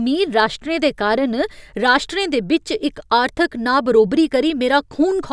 अमीर राश्ट्रें दे कारण राश्ट्रें दे बिच्च इस आर्थिक नाबरोबरी करी मेरा खून